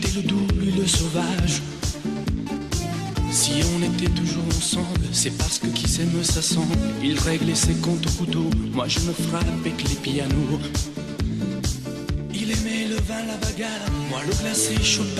le double, le sauvage. Si on était toujours ensemble, c'est parce que qui s'aime s'assemble. Il réglait ses comptes au couteau, moi je me frappe avec les pianos. Il aimait le vin, la bagarre, moi le glacé, Chopin,